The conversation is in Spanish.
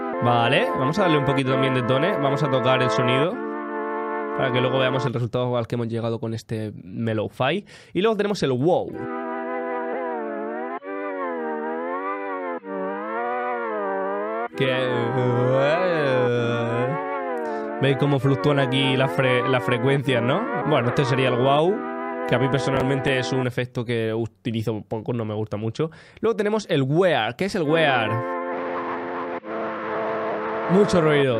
Vale, vamos a darle un poquito también de tone. ¿eh? Vamos a tocar el sonido para que luego veamos el resultado al que hemos llegado con este mellow Y luego tenemos el wow. Eh, ¿Veis cómo fluctúan aquí las, las frecuencias, no? Bueno, este sería el wow, que a mí personalmente es un efecto que utilizo poco, no me gusta mucho. Luego tenemos el wear. ¿Qué es el wear? Mucho ruido.